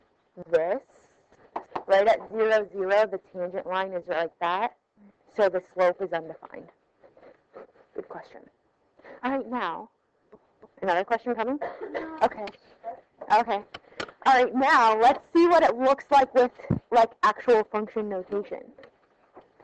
this, right at zero, zero, the tangent line is like that. So the slope is undefined. Good question. All right, now, another question coming? Okay. Okay. All right, now let's see what it looks like with like actual function notation.